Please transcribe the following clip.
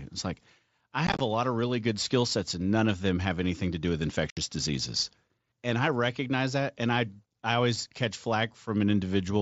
it's like I have a lot of really good skill sets and none of them have anything to do with infectious diseases. And I recognize that and I I always catch flack from an individual